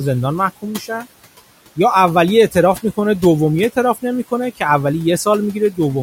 زندان محکوم میشن یا اولی اعتراف میکنه دومی اعتراف نمیکنه که اولی یه سال میگیره دومی